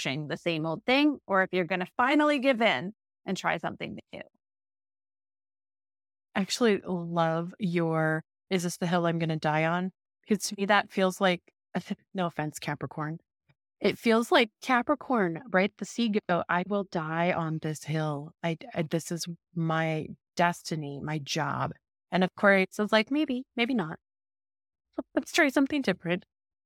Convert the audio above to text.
pushing the same old thing or if you're going to finally give in and try something new. Actually, love your is this the hill I'm going to die on? Because to me, that feels like no offense, Capricorn. It feels like Capricorn, right? The sea go, I will die on this hill. I, I this is my destiny, my job. And of course, I was like, maybe, maybe not. Let's try something different.